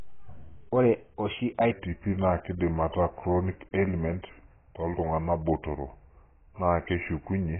Ore oshi, ITP na kindim ata chronic ailment toltungana botoro, na keshukunyie